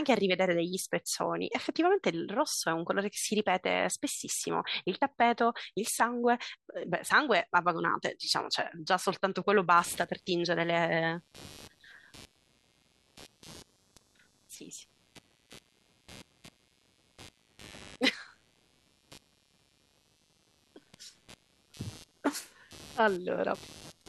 a rivedere degli spezzoni, effettivamente il rosso è un colore che si ripete spessissimo. Il tappeto, il sangue, eh, beh, sangue a vagonate, diciamo, cioè già soltanto quello basta per tingere le... Sì, sì. Allora,